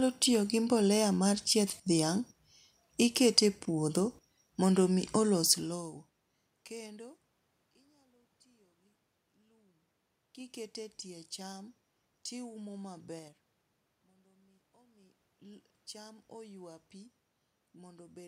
tiyo gi mbolea mar chieth dhiang'. Ikete puodho mondo mi olos low. Kendo, inyalo tiyo gi lum kikete tie cham tiumo maber. Mondo mi omi cham oywa pi mondo bed